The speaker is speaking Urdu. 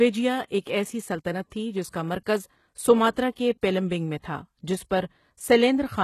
وِجَیا ایک ایسی سلطنت تھی جس کا مرکز سماترا کے پیلمبینگ میں تھا، جس پر سیلیندر